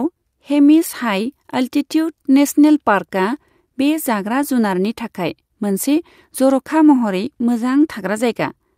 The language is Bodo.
हेमिस हाइ अलटिट्युट नेशनेल पार्कआ बे जाग्रा जुनारनि थाखाय मोनसे जर'खा महरै मोजां थाग्रा जायगा,